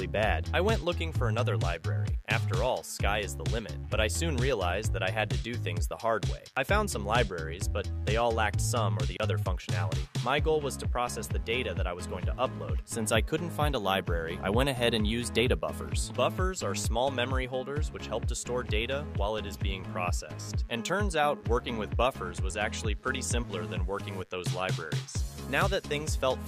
bad. I went looking for another library. After all, sky is the limit, but I soon realized that I had to do things the hard way. I found some libraries, but they all lacked some or the other functionality. My goal was to process the data that I was going to upload. Since I couldn't find a library, I went ahead and used data buffers. Buffers are small memory holders which help to store data while it is being processed. And turns out working with buffers was actually pretty simpler than working with those libraries. Now that things felt